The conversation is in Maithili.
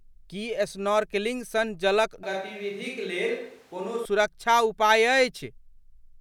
की स्नॉर्कलिंग सन जलक गतिविधिक लेल कोनो सुरक्षा उपाय अछि?